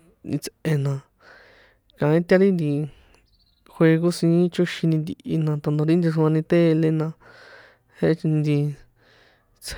itsꞌe, na kaín ta ri nti juego siín chóxini ntihi, na tanto ri nchexroani tele na, jehe choni nti tsjé